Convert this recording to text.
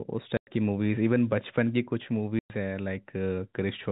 उस टाइप की movies even बचपन की कुछ मूवीज है लाइक क्रिश